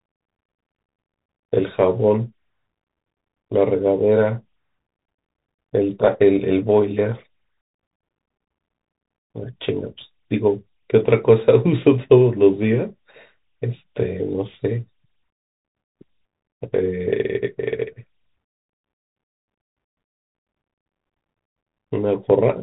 el jabón, la regadera, el, ta- el, el boiler. Ah, chinga, pues, digo, ¿qué otra cosa uso todos los días? Este, no sé. eh, una gorra,